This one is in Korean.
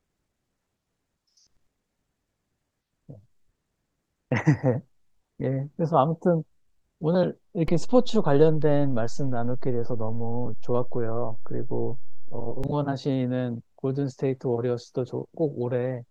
네. 예. 그래서 아무튼 오늘 이렇게 스포츠 관련된 말씀 나누게 돼서 너무 좋았고요. 그리고 어, 응원하시는 골든 스테이트 워리어스도 조- 꼭 올해